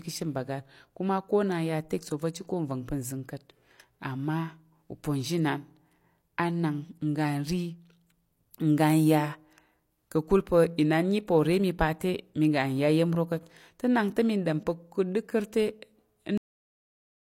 kən shi ng "bagar" ka ma ko na ng ya a "text" ozo ko ngvəng pa ng zəng kat. Amma uponzhi inan a nang ng ga ng ri, ng ga ng ya kakul pa inan nyi pa orə mə pa té mé ga ng ya iyəm ro kat. Te nang tə mə dom pa dəkər tə ng